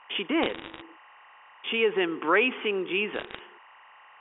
she did. She is embracing Jesus.